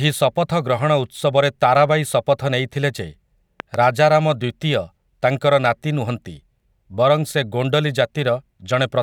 ଏହି ଶପଥ ଗ୍ରହଣ ଉତ୍ସବରେ ତାରାବାଈ ଶପଥ ନେଇଥିଲେ ଯେ ରାଜାରାମ ଦ୍ୱିତୀୟ ତାଙ୍କର ନାତି ନୁହନ୍ତି, ବରଂ ସେ ଗୋଣ୍ଡଲୀ ଜାତିର ଜଣେ